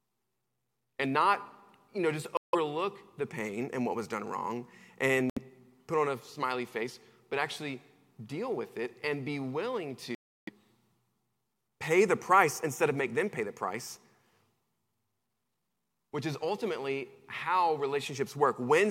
and not you know, just overlook the pain and what was done wrong and put on a smiley face, but actually deal with it and be willing to pay the price instead of make them pay the price, which is ultimately how relationships work. When